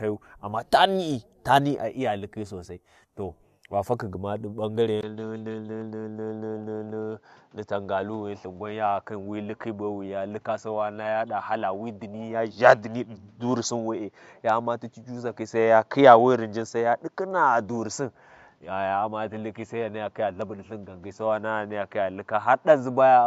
amma tani? I, tani ai Iya likhi sosai, to wa fakhi guna ɗi bangareni ni-ni-ni-ni-ni tangaluwini, Lthin gwan ya khin wi likhi be wiya lika sai wa yaɗa hala wi ɗini ya ʒha wi dini ɗi durisin we’e, ya Ummati cu’usakhi sai ya khiya wi rinjin sai ya ɗikhina durisin, ya U’mma ti liki sai yaniya Lhabuɗlthin gangiji sai wa na yaniya lika har danʒi ha ya